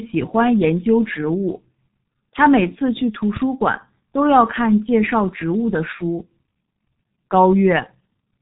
喜欢研究植物，他每次去图书馆都要看介绍植物的书。高月，